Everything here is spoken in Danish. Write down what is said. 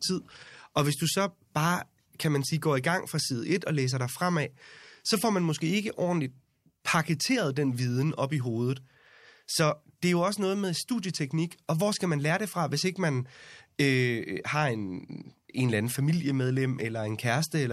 tid. Og hvis du så bare, kan man sige, går i gang fra side 1 og læser dig fremad, så får man måske ikke ordentligt paketeret den viden op i hovedet. Så det er jo også noget med studieteknik, og hvor skal man lære det fra, hvis ikke man øh, har en, en eller anden familiemedlem, eller en kæreste, eller